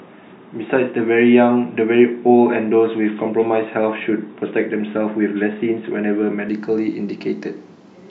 besides the very young the very old and those with compromised health should protect themselves with vaccines whenever medically indicated